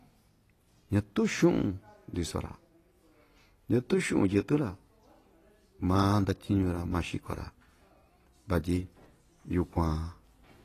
ñatuu xuꞌun ndiso‑ra ñatuu xuꞌun yɨtɨn‑ra maa ndatyiñu‑ra maa xiko‑ra vatyi yukuan.